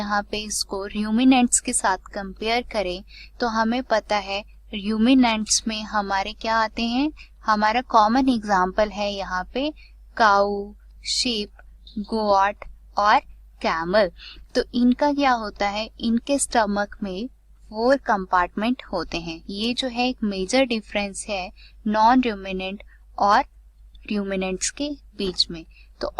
यहाँ पे इसको र्यूमिनेंट्स के साथ कंपेयर करें तो हमें पता है ह्यूमन में हमारे क्या आते हैं हमारा कॉमन एग्जाम्पल है यहाँ पे काउ शिप गोट और कैमल तो इनका क्या होता है इनके स्टमक में फोर कंपार्टमेंट होते हैं ये जो है एक मेजर डिफरेंस है नॉन र्यूमिनेंट और र्यूमिनेंट्स के बीच में तो